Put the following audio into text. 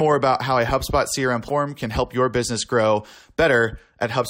more about how a HubSpot CRM platform can help your business grow better at